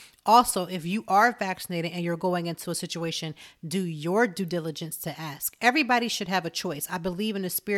also, if you are vaccinated and you're going into a situation, do your due diligence to ask. Everybody should have a choice. I believe in the spirit